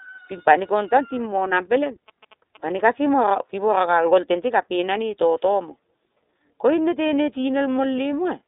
ping pane kong tang ting monang peleng pane ka (kimora) kivora gal gol tente kapenane toto mo. Koiung nete ne tinel mole moa.